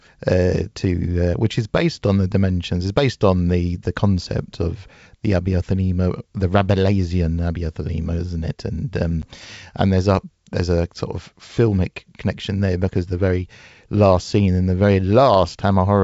uh, to uh, which is based on the dimensions, is based on the the concept of the Abbey of Thelema, the Rabelaisian Abbey of Thelema, isn't it? And um, and there's a there's a sort of filmic connection there because the very last scene in the very last Hammer horror